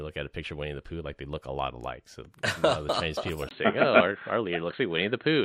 look at a picture of Winnie the Pooh, like they look a lot alike. So you know, the Chinese people are saying, "Oh, our, our leader looks like Winnie the Pooh,"